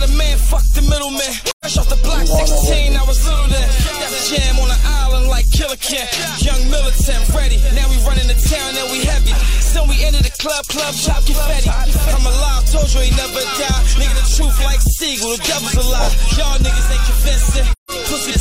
the man. Fuck the middleman. Fresh off the block, 16. I was little then. That jam on the island like Killer Ken. Young militant, ready. Now we running the town and we heavy. Still we into the club, club, shop, confetti. I'm alive told you ain't never die. Nigga, the truth like seagull. the devil's a lie. Y'all niggas ain't convincing. Pussy